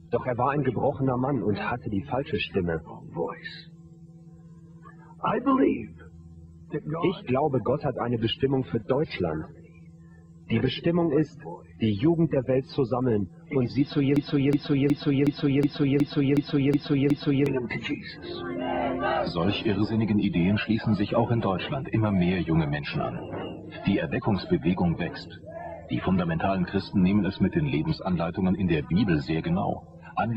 Doch er war ein gebrochener Mann und hatte die falsche Stimme. Voice. I believe ich glaube, Gott hat eine Bestimmung für Deutschland. Die Bestimmung ist, die Jugend der Welt zu sammeln und sie zu Jesus Solch irrsinnigen Ideen schließen sich auch in Deutschland immer mehr junge Menschen an. Die Erweckungsbewegung wächst. Die fundamentalen Christen nehmen es mit den Lebensanleitungen in der Bibel sehr genau.